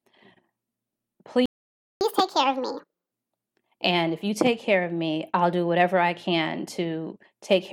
Please take care of me. And if you take care of me, I'll do whatever I can to take